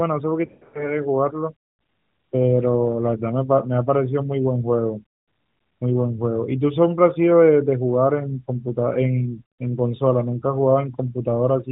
bueno, hace poquito ya dejé de jugarlo, pero la verdad me, pa- me ha parecido muy buen juego, muy buen juego. ¿Y tú siempre has sido de, de jugar en, computa en, en consola? ¿Nunca has jugado en computadora así,